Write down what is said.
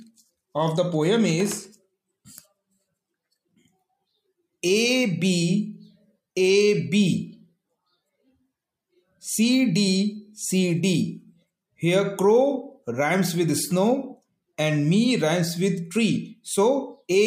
of the poem is A B A B C D CD. Here crow rhymes with snow and me rhymes with tree. So